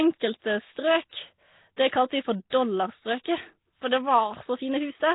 enkelte strøk det kalte vi for dollarstrøket, for det var så fine hus der.